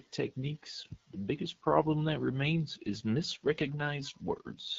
techniques, the biggest problem that remains is misrecognized words.